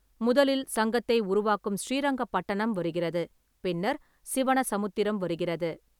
முதலில் சங்கத்தை உருவாக்கும் ஸ்ரீரங்கப்பட்டணம் வருகிறது, பின்னர் சிவனசமுத்திரம் வருகிறது.